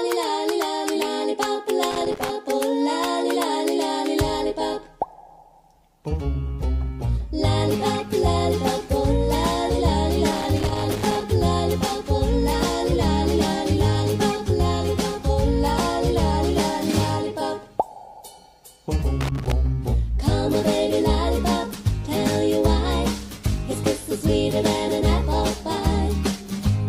lolly, lolly, lollipop, lollipop, oh, lolly, lolly, lolly, lollipop.